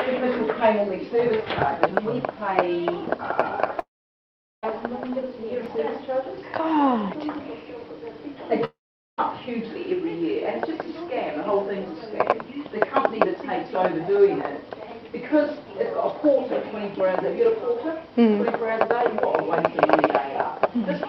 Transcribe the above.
because you're paying all these service charges. And we pay uh, 5,000 a year in service charges. God! It, up hugely every year. And it's just a scam. The whole thing's a scam. The company that takes over doing it, because it's got a quarter, 24 hours a day. you got a quarter, Mm. 24 hours a day? What a waste of money they are. Mm. This